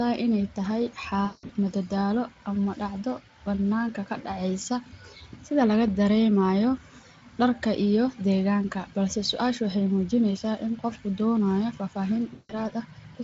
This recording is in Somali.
fican qofka uu doonayo fahafahin deerad